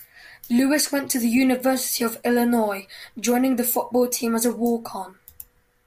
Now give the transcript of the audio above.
Lewis went to the University of Illinois, joining the football team as a walk-on.